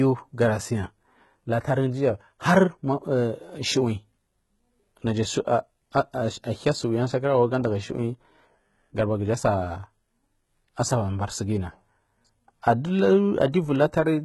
ara si har nagu ara shiwin gaɗuɓari kumja asa barsugiyi na aɗu ivu latari